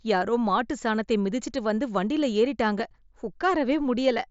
யாரோ மாட்டு சாணத்தை மிதிச்சிட்டு வந்து, வண்டியில ஏறிட்டாங்க உட்காரவே முடியல.